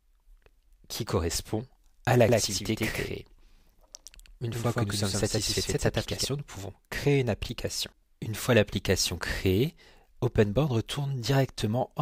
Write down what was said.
qui correspond à l'activité créée. Une fois que nous sommes satisfaits de cette application, nous pouvons créer une application. Une fois l'application créée, OpenBoard retourne directement en